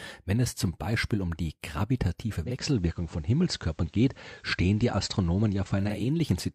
Wenn es zum Beispiel um die gravitative Wechselwirkung von Himmelskörpern geht, stehen die Astronomen ja vor einer ähnlichen